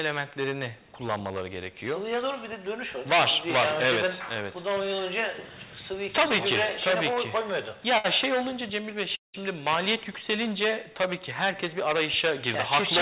elementlerini kullanmaları gerekiyor. Sıvıya doğru bir de dönüş var. Var, var. Yani evet, evet. Bundan 10 yıl önce sıvıyı tabii ki, tabii ki. koymuyordu. Ya şey olunca Cemil Bey şimdi maliyet yükselince tabii ki herkes bir arayışa girdi yani haklı